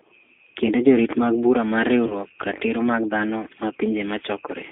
kendo Jorit mag Bura mar Riwruok ratiro mar dhano mar Pinje Mochokore,